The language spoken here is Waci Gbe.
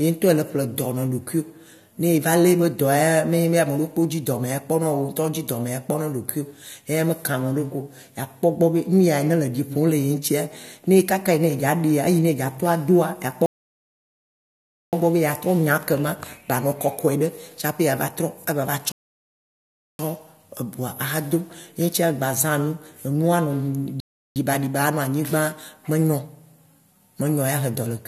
wò ŋtɔ ele ƒle dɔ ne ɖokuiwo. Ne eva le yibe dɔ ya, me ameɖekpo ye dzi dɔ ma ya kpɔ ne wò, wò ŋtɔ ye dzi dɔ ma kpɔ ne ɖokuiwò eya me kã ameɖekpe o. Yea kpɔ gbɔ be nu ya yi ne le ɖi fom le ye ŋtia, ne kaka yi ne yi dza ɖea, eyi ne yi dza trɔ adoa, ya kpɔ gbɔ be yea trɔ nya kema ba nɔ kɔkɔe ɖe tsaƒe yea gba va tsɔ ebu axa do. Ye ŋtia, ŋgba zã nu, enu anɔ digba digba anɔ anyigbã, menyo, meyno yahe dɔlekui